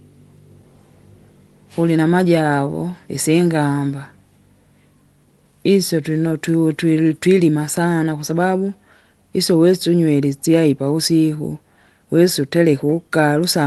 kulinamajavo isengamba, isyo tulino tu- tutwili- twilima sana kwasababu, isyo uwesa unywele itschai pawusiku. Uwesa utereke ugali usange